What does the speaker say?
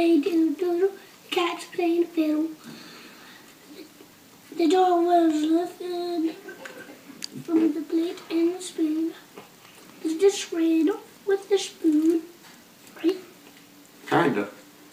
They diddle diddle. Cats playing fiddle. The dog was lifted from the plate and the spoon. Is this red with the spoon? Right? Kinda.